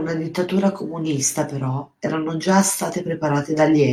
una dittatura comunista però erano già state preparate da